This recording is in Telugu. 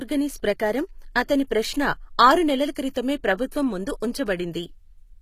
జిఓర్గనిస్ ప్రకారం, అతని ప్రశ్న ఆరు నెలల క్రితమే ప్రభుత్వం ముందు ఉంచబడింది.